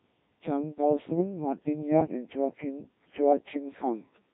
Cham Tao Soon Martin Yan and Chua King Chua Chim Kang